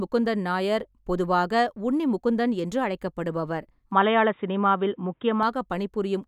முகுந்தன் நாயர், பொதுவாக உன்னி முகுந்தன் என்று அழைக்கப்படுபவர், மலையாள சினிமாவில் முக்கியமாக பணிபுரியும்